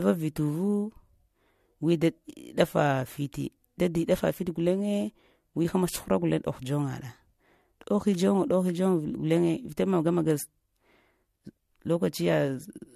vavi təvu gui da həma tsuhra da ɗoh dzoŋaɗa, ɗohi dzoŋo, ɗohi dzoŋo guleye vita maga-maga lokaciya